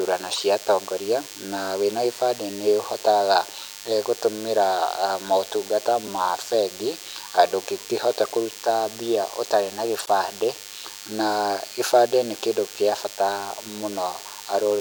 ithurano cia atongoria na wĩna gĩbandĩ nĩ ũhotaga eeh gũtũmĩra motungata ma bengi na ndũngĩkĩhota kũruta mbia ũtarĩ na gĩbandĩ na gĩbandĩ nĩ kĩndũ kĩa bata mũno